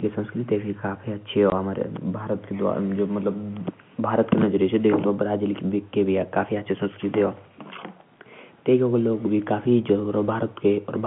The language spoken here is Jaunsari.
के संस्कृति काफ़ी अच्छा आ। ताइकाके संस्कृति भारत के नज़र से काफ़ी अच्छा आ। भारत के काफ़ी इज़त करा और